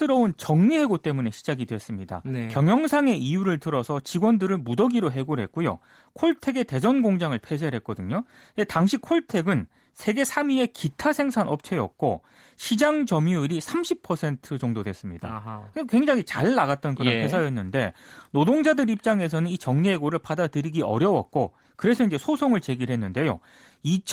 정리 해고 때문에 시작이 됐습니다. 네. 경영상의 이유를 들어서 직원들을 무더기로 해고를 했고요. 콜텍의 대전 공장을 폐쇄를 했거든요. 당시 콜텍은 세계 3위의 기타 생산 업체였고 시장 점유율이 30% 정도 됐습니다. 아하. 굉장히 잘 나갔던 그런 예. 회사였는데 노동자들 입장에서는 이 정리해고를 받아들이기 어려웠고 그래서 이제 소송을 제기했는데요.